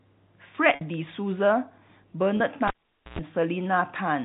Fred De Souza Bernard and Selena Tan